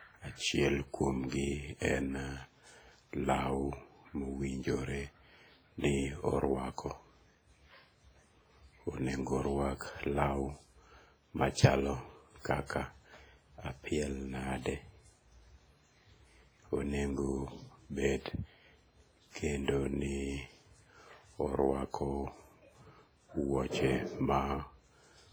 Achiel kuom gi en law mowinjore ni orwako. Onego orwak law machalo kaka apiel nade. Onengo bet kendo nii orwako wuoche ma